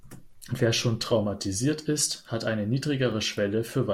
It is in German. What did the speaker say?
Wer schon traumatisiert ist, hat eine niedrigere Schwelle für